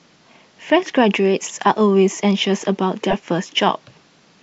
fresh graduates are always anxious about their first job